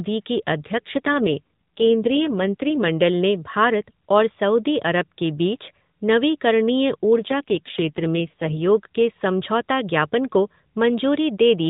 की अध्यक्षता में केन्द्रीय मंत्रिमंडल ने भारत और सऊदी अरब के बीच नवीकरणीय ऊर्जा के क्षेत्र में सहयोग के समझौता ज्ञापन को मंजूरी दे दी